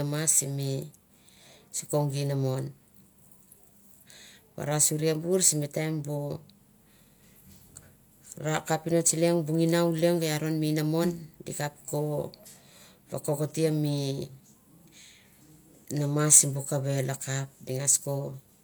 nama simi sikong inamon varasuria bur simi taim bu ra kapinots lengo bu nginau lengo i aron mi ina mon di kap ko vokokoria mi nama sibu kavelo kap di ngas ko